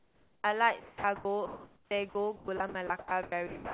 I like Sago Gula Melaka very